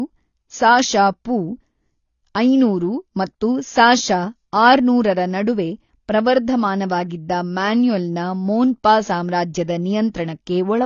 ಸಾ.ಶ.ಪೂ. ಐನೂರು ಮತ್ತು ಸಾ.ಶ. ಆರುನೂರರ ನಡುವೆ ಪ್ರವರ್ಧಮಾನವಾಗಿದ್ದ ಮೊನ್ಯುಲ್‌ನ ಮೋನ್ಪಾ ಸಾಮ್ರಾಜ್ಯದ ನಿಯಂತ್ರಣಕ್ಕೆ